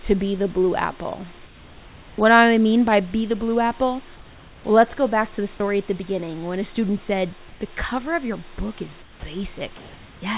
to be the blue apple. What do I mean by be the blue apple? Well, let's go back to the story at the beginning when a student said, The cover of your book is basic. Yeah,